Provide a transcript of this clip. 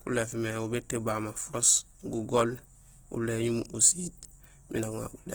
ulééf mé wo bétébul ba mafoos, gugool, uléñun, usiit miin nak uŋa gulééf.